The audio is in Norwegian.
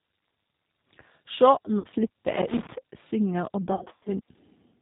- Sjå, no flippe æ ut, synger og danser hun.